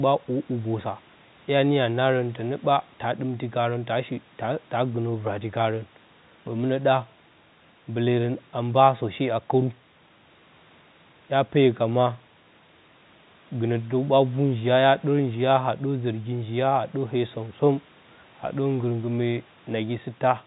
ɓa'o hubosa, hya niyo a naarən tənə ɓa, ta dɨmti kaarən ta shee, ta gɨnə vɨrati kaarən, ɓə mɨnə ɗa mbaleerən, g mba asə shee a kəru, hya peyo ka ma gɨnətɨdəw ɓa vuu-njiya hya ɗər viya a dər zərgi njiya a ɗər hee som-som ɗər nggɨrngɨme, nagi sɨ taa,